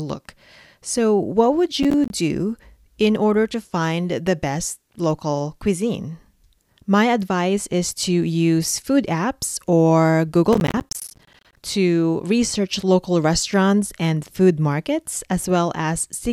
look. So, what would you do in order to find the best local cuisine? My advice is to use food apps or Google Maps to research local restaurants and food markets, as well as seeking